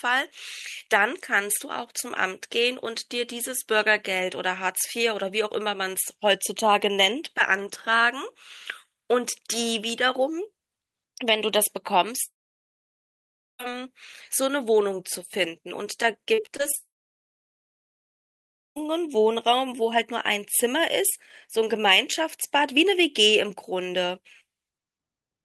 Fall, dann kannst du auch zum Amt gehen und dir dieses Bürgergeld oder Hartz IV oder wie auch immer man es heutzutage nennt, beantragen. Und die wiederum wenn du das bekommst, ähm, so eine Wohnung zu finden. Und da gibt es Wohnungen, Wohnraum, wo halt nur ein Zimmer ist, so ein Gemeinschaftsbad, wie eine WG im Grunde.